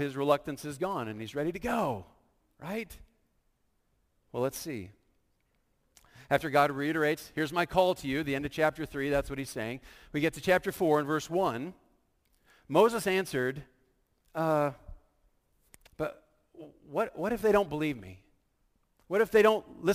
his reluctance is gone and he's ready to go, right? Well, let's see. After God reiterates, Here's my call to you, the end of chapter 3, that's what he's saying. We get to chapter 4 and verse 1. Moses answered, uh, But what, what if they don't believe me? What if they don't